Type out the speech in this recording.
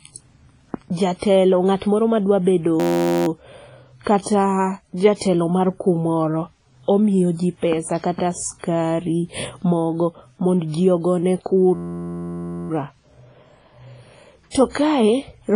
jatelo ng'at moro ma dwa bedo kata jatelo mar kumoro omiyo ji pesa, kata sikari, mogo ,mondo ji ogone kura. To kae